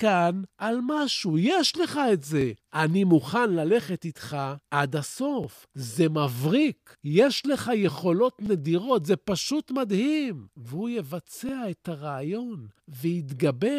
כאן על משהו, יש לך את זה. אני מוכן ללכת איתך עד הסוף. זה מבריק, יש לך יכולות נדירות, זה פשוט מדהים. והוא יבצע את הרעיון ויתגבר